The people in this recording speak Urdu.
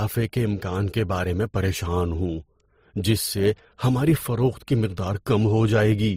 اضافے کے امکان کے بارے میں پریشان ہوں جس سے ہماری فروخت کی مقدار کم ہو جائے گی۔